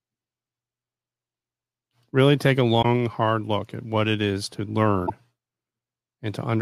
really take a long, hard look at what it is to learn and to